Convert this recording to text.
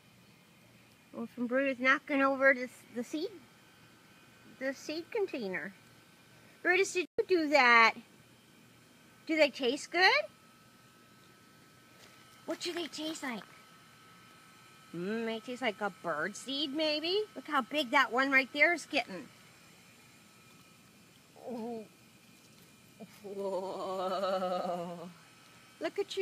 Well, from Brutus knocking over this, the seed, the seed container. Brutus, did you do that? Do they taste good? What do they taste like? Mmm, they taste like a bird seed, maybe? Look how big that one right there is getting. Oh. Whoa. Look at you,